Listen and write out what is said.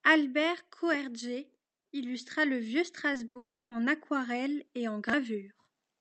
Albert Koerttgé, illustra le vieux Strasbourg en aquarelles et en gravures.